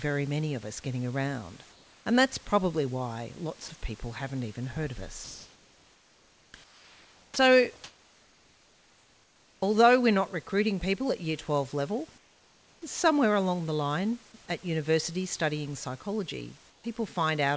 very many of us getting around, and that's probably why lots of people haven't even heard of us. So, although we're not recruiting people at Year 12 level, somewhere along the line at university studying psychology, people find out